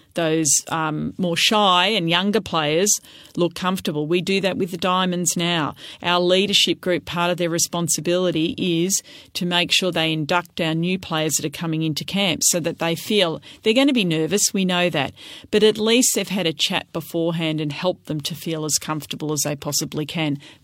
those um, more shy and younger players look comfortable. We do that with the Diamonds now. Our leadership group, part of their responsibility is to make sure they induct our new players that are coming into camp so that they feel they're going to be nervous. We know that. But at least they've had a chat beforehand and helped them to feel as comfortable as they possibly can.